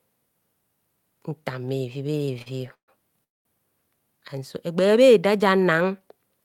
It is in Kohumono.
ntan bhevibhevio an so egbe bheda janna